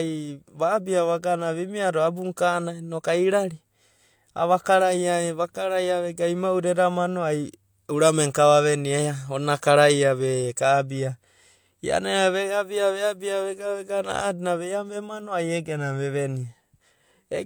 va’abia vagana nimiado abunaka noka ai irari avakaraia e vakeraia vegana ima uda eda mano ai urame naka vavinia ia ona karai beka ka’abia iana re’abia vegano a’anana iana veaiano ai ega nana re’venia.